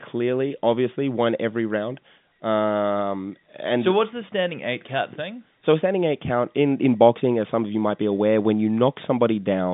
clearly. Obviously, won every round. Um, and so, what's the standing eight count thing? So, standing eight count in in boxing, as some of you might be aware, when you knock somebody down,